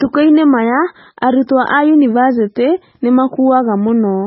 Matukũ-inĩ maya arutwo a yunivasĩtĩ nĩ makuaga mũno